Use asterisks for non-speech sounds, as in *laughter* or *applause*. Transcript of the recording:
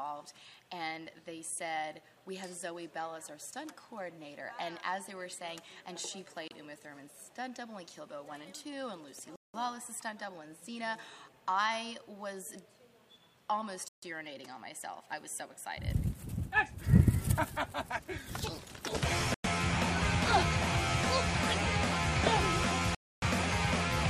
involved, and they said, We have Zoe Bell as our stunt coordinator. And as they were saying, and she played Uma Thurman's stunt double in Kill Bill 1 and 2, and Lucy Lawless' stunt double in Xena, I was almost urinating on myself. I was so excited. *laughs*